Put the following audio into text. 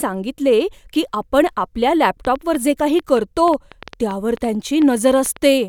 सांगितले की आपण आपल्या लॅपटॉपवर जे काही करतो, त्यावर त्यांची नजर असते.